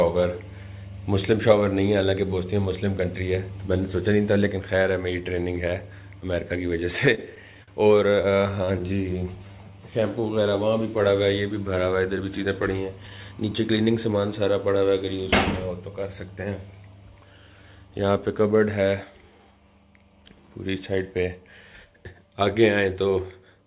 shower Muslim shower नहीं है हालांकि बोस्ती मुस्लिम कंट्री है तो मैंने सोचा नहीं था लेकिन खैर है मेरी ट्रेनिंग है अमेरिका की वजह से और हाँ जी शैम्पू वगैरह वहाँ भी पड़ा हुआ है ये भी भरा हुआ है इधर भी चीज़ें पड़ी हैं नीचे क्लीनिंग सामान सारा पड़ा हुआ है अगर यूज़ करना हो तो कर सकते हैं यहाँ पे कबर्ड है पूरी साइड पे आगे आए तो